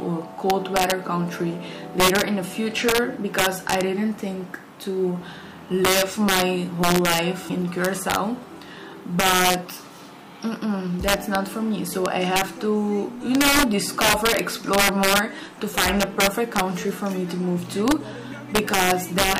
a cold weather country later in the future because I didn't think to live my whole life in Curacao but mm -mm, that's not for me so I have to you know discover explore more to find the perfect country for me to move to because then